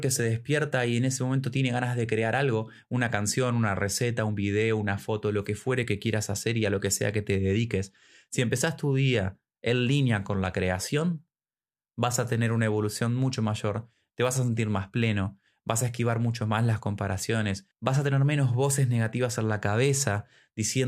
que se despierta y en ese momento tiene ganas de crear algo, una canción, una receta, un video, una foto, lo que fuere que quieras hacer y a lo que sea que te dediques, si empezás tu día en línea con la creación, vas a tener una evolución mucho mayor, te vas a sentir más pleno, vas a esquivar mucho más las comparaciones, vas a tener menos voces negativas en la cabeza diciéndote